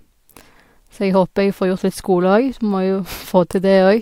Så jeg håper jeg får gjort litt skole òg, sj må jo få til det òg.